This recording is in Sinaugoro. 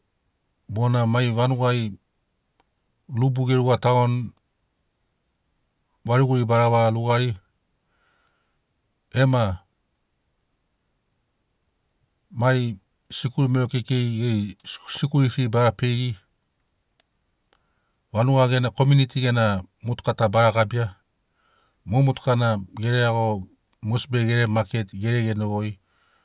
bona mai vanugai rubu ge ruga tagoni variguri bara vaga rugari ema sikuli mero keikeiri geri si- sikuri fi bara feiri vanuga gena komiuniti gena motuka ta bara gabia mo motuka nag ere iago mosbi ai gere maketi gere genogoi